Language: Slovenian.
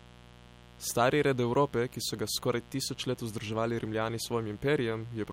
Stari red Evrope, ki so ga skoraj tisoč let vzdrževali Rimljani s svojim imperijem, je